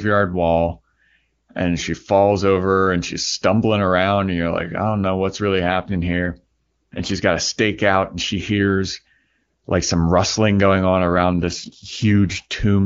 graveyard wall and she falls over and she's stumbling around and you're like, I don't know what's really happening here. And she's got a stake out and she hears like some rustling going on around this huge